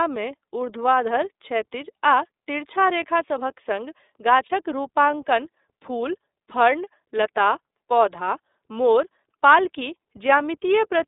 कलामे ऊर्ध्वाधर, क्षैतिज आ तिरछा रेखा सभक सङ्ग गाछक रूपांकन, फूल, फर्न, लता, पौधा, मोर, पालकी, ज्यामितीय